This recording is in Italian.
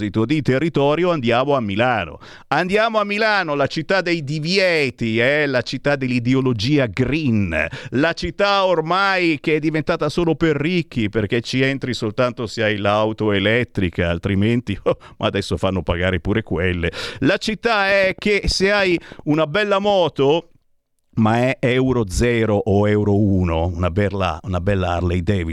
di territorio andiamo a Milano. Andiamo a Milano, la città dei divieti, eh? la città dell'ideologia green, la città ormai che è diventata solo per ricchi perché ci entri soltanto se hai l'auto elettrica, altrimenti oh, ma adesso fanno pagare pure quelle. La città è che se hai una bella moto ma è Euro 0 o Euro 1, una bella, una bella, Harley Davidson